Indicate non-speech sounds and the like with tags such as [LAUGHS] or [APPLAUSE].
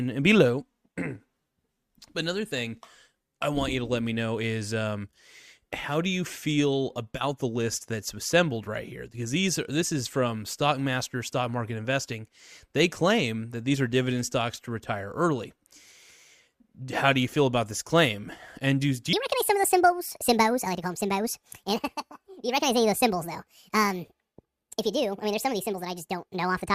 and below. [CLEARS THROAT] but another thing I want you to let me know is um, how do you feel about the list that's assembled right here? Because these are, this is from Stockmaster Stock Market Investing. They claim that these are dividend stocks to retire early. How do you feel about this claim? And do, do you recognize some of those symbols? Symbols, I like to call them symbols. And [LAUGHS] do you recognize any of those symbols though? Um, if you do, I mean, there's some of these symbols that I just don't know off the top